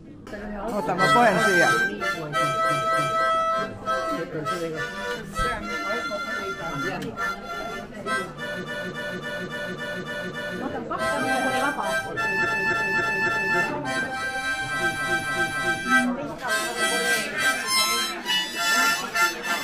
Ota mä poen siihen. Niin, mình